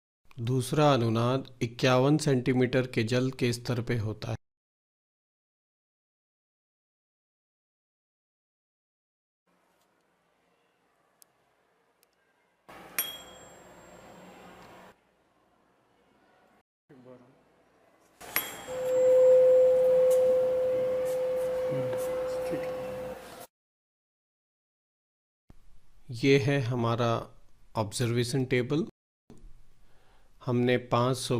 दूसरा अनुनाद इक्यावन सेंटीमीटर के जल के स्तर पे होता है ये है हमारा ऑब्जर्वेशन टेबल हमने